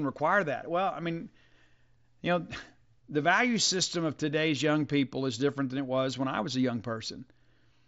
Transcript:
require that. Well, I mean, you know, the value system of today's young people is different than it was when I was a young person.